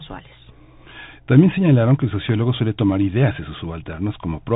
consensuales. También señalaron que el sociólogo suele tomar ideas de sus subalternos como